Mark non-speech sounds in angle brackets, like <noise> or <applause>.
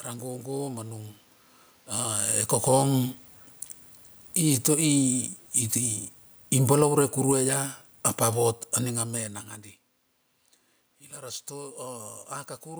a gugu manunga e kokong i <hesitation> balaure kurue ia ap a avot aning a me nangadi. I lar a sto akakur